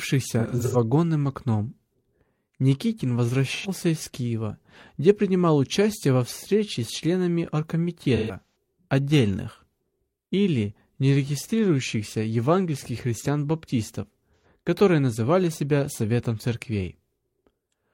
за вагонным окном. Никитин возвращался из Киева, где принимал участие во встрече с членами оргкомитета отдельных или нерегистрирующихся евангельских христиан-баптистов, которые называли себя Советом Церквей.